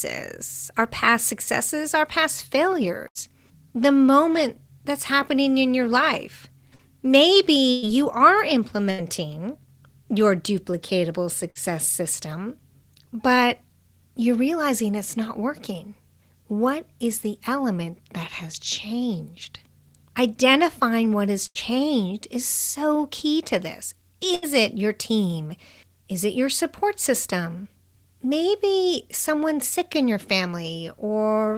our past successes, our past failures, the moment that's happening in your life. Maybe you are implementing your duplicatable success system but you're realizing it's not working. What is the element that has changed? Identifying what has changed is so key to this. Is it your team? Is it your support system? Maybe someone sick in your family or